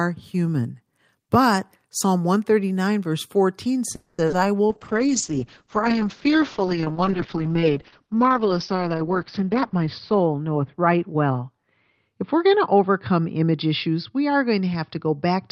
human. But Psalm 139, verse 14 says, I will praise thee, for I am fearfully and wonderfully made. Marvelous are thy works, and that my soul knoweth right well. If we're going to overcome image issues, we are going to have to go back